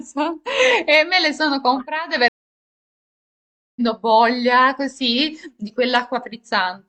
e me le sono comprate perché venendo voglia così di quell'acqua frizzante